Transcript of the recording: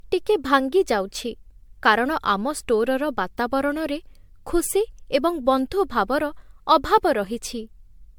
ଟିକେ ଭାଙ୍ଗି ଯାଉଛି, କାରଣ ଆମ ଷ୍ଟୋରର ବାତାବରଣରେ ଖୁସି ଏବଂ ବନ୍ଧୁଭାବର ଅଭାବ ରହିଛି।